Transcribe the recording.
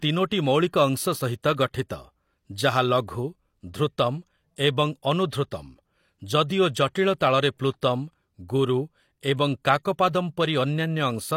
ତିନୋଟି ମୌଳିକ ଅଂଶ ସହିତ ଗଠିତ, ଯାହା ଲଘୁ, ଧୃତମ୍ ଏବଂ ଅନୁଧୃତମ୍ , ଯଦିଓ ଜଟିଳ ତାଳରେ ପ୍ଲୁତମ୍, ଗୁରୁ ଏବଂ କାକପାଦମ୍ ପରି ଅନ୍ୟାନ୍ୟ ଅଂଶ